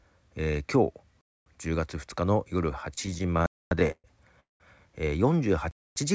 えー、今日10月2日の夜8時まで、えー、48時